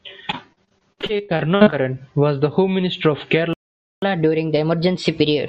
K. Karunakaran was the home minister of Kerala during the emergency period.